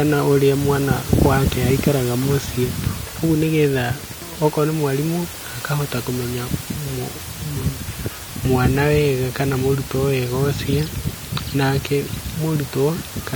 kana ũrĩa mwana wake aikaraga mũciĩ, ũguo nĩgetha akorwo nĩ mwarimũ akahota kũmenya mwana wega kana mũrutwo wega ũcio kana nake mũrutwo